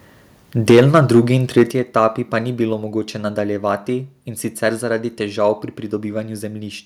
Del na drugi in tretji etapi pa ni bilo mogoče nadaljevati, in sicer zaradi težav pri pridobivanju zemljišč.